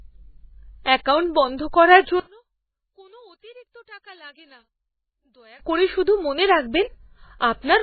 Account বন্ধ করার জন্য কোনও অতিরিক্ত টাকা লাগে না। দয়া করে শুধু মনে রাখবেন আপনার